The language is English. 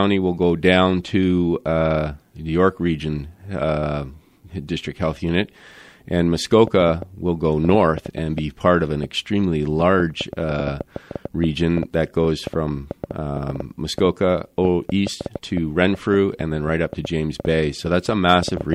County will go down to uh, the York Region uh, District Health Unit, and Muskoka will go north and be part of an extremely large uh, region that goes from um, Muskoka oh, east to Renfrew and then right up to James Bay. So that's a massive